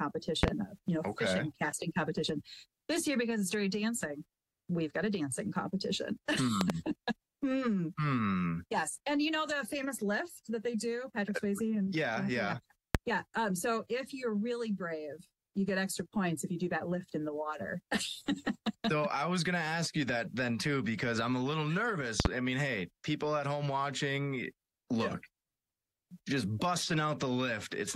competition, a, you know, okay. fishing casting competition. This year, because it's Dirty Dancing, we've got a dancing competition. Hmm. Hmm. Hmm. Yes. And you know the famous lift that they do, Patrick uh, Swayze and yeah, yeah. Yeah. Um, so if you're really brave, you get extra points if you do that lift in the water. so I was going to ask you that then too, because I'm a little nervous. I mean, hey, people at home watching, look, yeah. just busting out the lift. It's